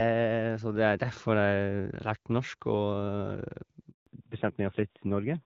Så det er derfor jeg lærte norsk og bestemte meg å flytte til Norge.